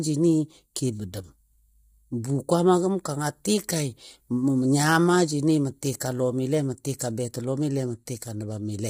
maajini kebo dəm. Bu kwaama gəm kang a tɨkai mə nya maajini mə tɨka lɔmile mə tɨka betɔlɔmile mə tɨka nəbam məndilei.